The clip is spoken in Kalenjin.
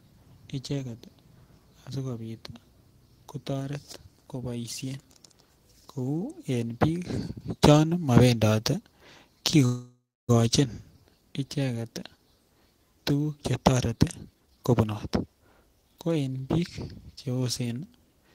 icheget asikobit kotoret koboisien kou en bik chon mobendate kigochin tuguk Che toreti kobunot ko en bik Che yosen